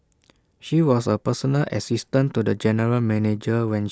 she was A personal assistant to the general manager when